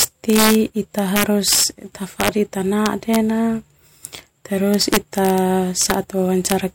pasti ita harus tafada ita naden na terus ita saat wawancara